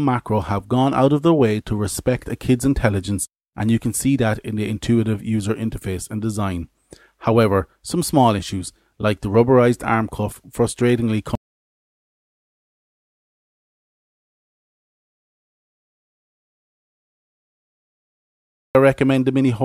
Makro have gone out of their way to respect a kid's intelligence, and you can see that in the intuitive user interface and design. However, some small issues like the rubberized arm cuff frustratingly coming I recommend the Mini